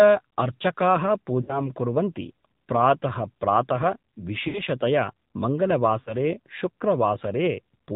अर्चकाः पूजां कुर्वन्ति प्रातः प्रातः विशेषतया मङ्गलवासरे शुक्रवासरे